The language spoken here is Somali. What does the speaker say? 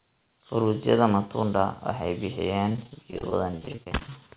Fruityada matunda waxay bixinayaan biyo badan jirka.